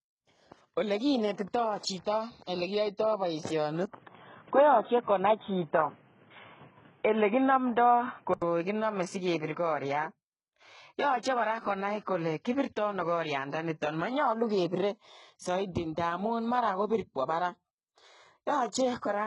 Oleginetito chito olegiyoito boisioni ko yoche konai chito eleginomdoi koroi kiname sigepir koriat. Yoche kora konai kole kipirto ano koriandanito. Manyalu kepire saiti ndamun mara kopir kwo barak. Yoche kora